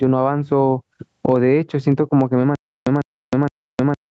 ellos no avanzo o de hecho siento como que me he